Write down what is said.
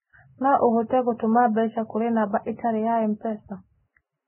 No hote gũtũma mbeca kũrĩ namba ĩtarĩ ya Mpesa?